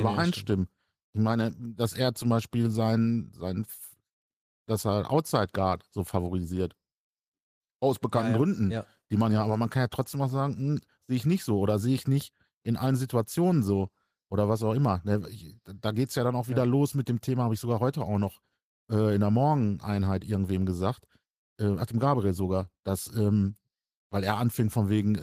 übereinstimmen. Nee, ich meine, dass er zum Beispiel sein, sein, dass er Outside Guard so favorisiert. Aus bekannten ja, ja. Gründen. Ja. Die man ja, aber man kann ja trotzdem auch sagen, hm, sehe ich nicht so oder sehe ich nicht in allen Situationen so oder was auch immer. Ne, da geht's ja dann auch wieder los mit dem Thema, habe ich sogar heute auch noch äh, in der Morgeneinheit irgendwem gesagt, äh, ach dem Gabriel sogar, dass, ähm, weil er anfing von wegen